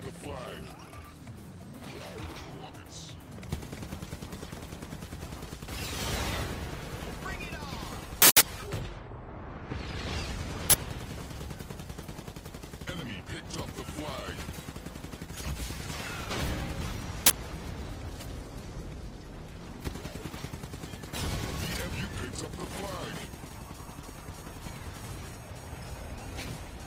the flag. Enemy picked up the flag.